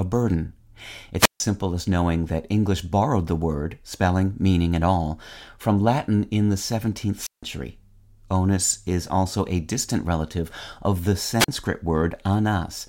a burden. It's simple as knowing that English borrowed the word, spelling, meaning, and all, from Latin in the 17th century. Onus is also a distant relative of the Sanskrit word anas,